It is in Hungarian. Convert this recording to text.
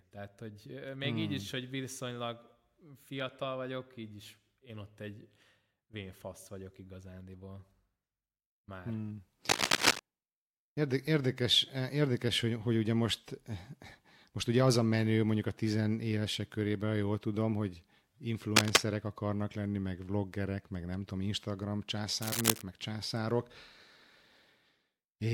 Tehát, hogy még hmm. így is, hogy viszonylag fiatal vagyok, így is én ott egy vén fasz vagyok igazándiból. Már. Hmm. Érdekes, érdekes hogy, hogy ugye most, most ugye az a menő mondjuk a tizenévesek körében, jól tudom, hogy influencerek akarnak lenni, meg vloggerek, meg nem tudom, Instagram császárnők, meg császárok,